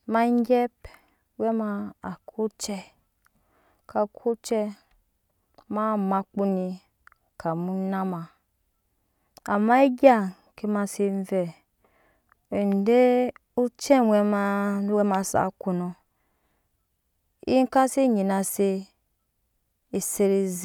ma gyɛp owɛ ma ako ocɛ ka ko ocɛ maa makpu ni kama anama ama ga ma se vɛ ede ocɛ wɛ ma sa ko nɔ ieka si nyna se esset eze